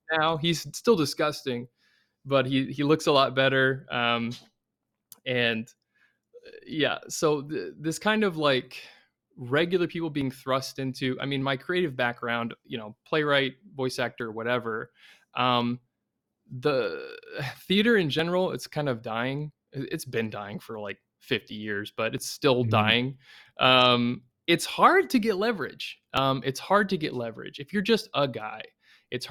now. He's still disgusting, but he he looks a lot better. Um, and eh, yeah, so th- this kind of like regular people being thrust into i mean my creative background you know playwright voice actor whatever um the theater in general it's kind of dying it's been dying for like 50 years but it's still mm-hmm. dying um it's hard to get leverage um it's hard to get leverage if you're just a guy it's